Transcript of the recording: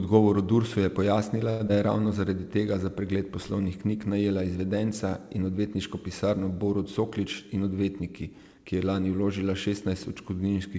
odgovoru Dursu je pojasnila, da je ravno zaradi tega za pregled poslovnih knjig najela izvedenca in odvetniško pisarno Borut Soklič in odvetniki, ki je lani vložila šestnajst odškodninskih